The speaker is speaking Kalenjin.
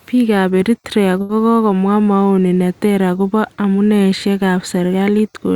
Bik kap Eritrea kokamwa maono neter akobo amuneishek kap serkalit